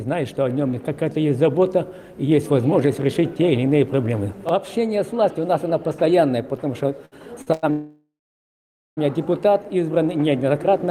знает, что о нем какая-то есть забота, и есть возможность решить те или иные проблемы. Общение с властью у нас оно постоянное, потому что сам я депутат избранный неоднократно.